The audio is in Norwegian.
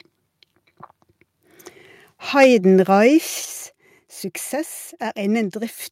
Heidenreichs suksess er innen drift